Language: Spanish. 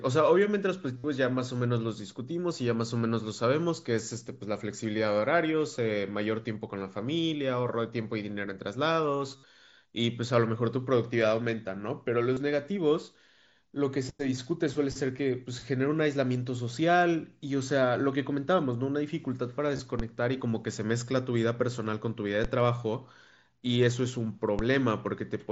o sea, obviamente los positivos ya más o menos los discutimos y ya más o menos lo sabemos, que es este, pues la flexibilidad de horarios, eh, mayor tiempo con la familia, ahorro de tiempo y dinero en traslados, y pues a lo mejor tu productividad aumenta, ¿no? Pero los negativos, lo que se discute suele ser que pues genera un aislamiento social y, o sea, lo que comentábamos, ¿no? Una dificultad para desconectar y como que se mezcla tu vida personal con tu vida de trabajo. Y eso es un problema porque te puede